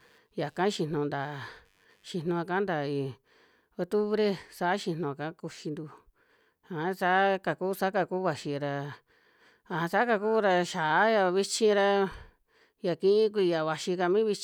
yaka xinu ntaa, xinua'ka ntaa octubre saa xinua'ka kuxintu, aja saa ka kuu, saa ka kuu vaxi ra, aja saa ka kuu ra xiaya vichi ra, ya kii kuiya vaxi'ka mi